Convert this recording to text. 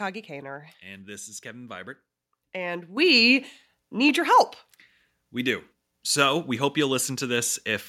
Takagi Kaner. And this is Kevin Vibert. And we need your help. We do. So we hope you'll listen to this if